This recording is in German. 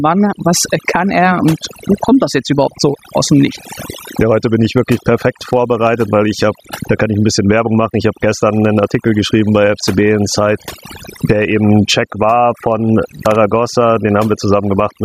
Mann? Was äh, kann er und wo kommt das jetzt überhaupt so aus dem Nichts? Ja, heute bin ich wirklich perfekt vorbereitet, weil ich habe, da kann ich ein bisschen Werbung machen. Ich habe gestern einen Artikel geschrieben bei FCB Insight, der eben Check war von Saragossa. Den haben wir zusammen gemacht mit